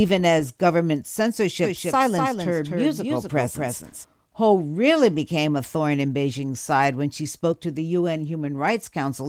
even as government censorship silenced her musical presence. Ho really became a thorn in Beijing's side when she spoke to the UN Human Rights Council